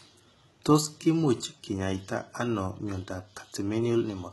Tos kimuch kinyaita nao miondap catamenial